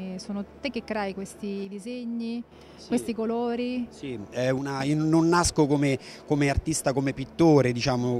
sono te che crei questi disegni? sì. questi colori? Sì, una, io non nasco come, come, artista, come pittore, diciamo,